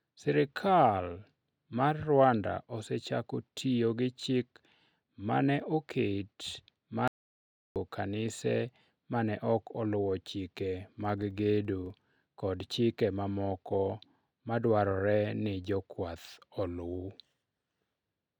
Sirkal mar Rwanda osechako tiyo gi chik ma ne oket mar kanise ma ne ok oluwo chike mag gedo kod chike mamoko madwarore ni jokwath oluw.